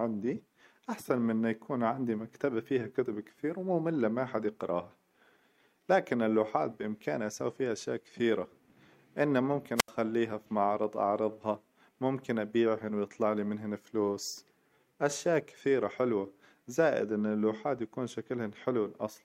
عندي، أحسن من إنه يكون عندي مكتبة فيها كتب كثير ومملة ما حد يقرأها، لكن اللوحات بإمكاني أسوي فيها أشياء كثيرة، إنه ممكن أخليها في معارظ أعرظها، ممكن أبيعها ويطلع لي منها فلوس أشياء كثيرة حلوة، زائد إن اللوحات يكون شكلها حلوة أصلا